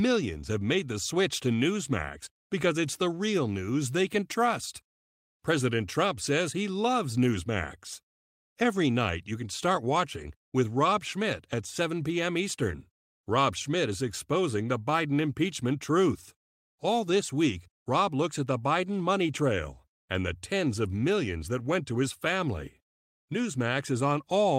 Millions have made the switch to Newsmax because it's the real news they can trust. President Trump says he loves Newsmax. Every night you can start watching with Rob Schmitt at 7 p.m. Eastern. Rob Schmitt is exposing the Biden impeachment truth. All this week, Rob looks at the Biden money trail and the tens of millions that went to his family. Newsmax is on all